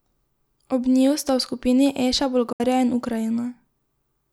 Ob njiju sta v skupini E še Bolgarija in Ukrajina.